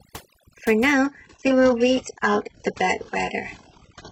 for now they will wait out the bad weather